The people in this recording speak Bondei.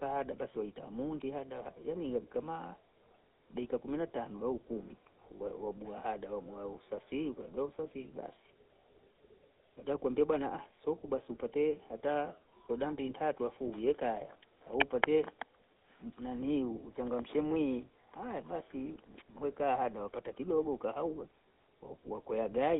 hada basi waita mundi hada, yani kama, daika kumi na tano au kumi, wabua hada, wagua usafiri ugwa usafiri basi, natakwambia bana siwakubwa simpotee, hata hoda mbii ntatu afu uye kaya, au upatie uchangangamshe mwiyi, aya basi wekaa hada wapata kidogo kahauyo, wakoya gayi,